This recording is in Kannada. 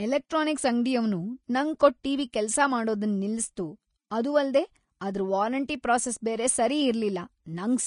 ಎಲೆಕ್ಟ್ರಾನಿಕ್ಸ್ ಅಂಗಡಿಯವ್ನು ನಂಗ್ ಕೊಟ್ ಟಿವಿ ಕೆಲ್ಸ ಮಾಡೊದನ್ ನಿಲ್ಸಿತು ಅದು ಅಲ್ದೆ ಅದ್ರ ವಾರಂಟಿ ಪ್ರಾಸೆಸ್ ಬೇರೆ ಸರಿ ಇರ್ಲಿಲ್ಲ ನಂಗ್